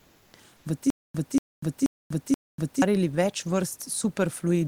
V ustvarili več vrst superfluidnosti.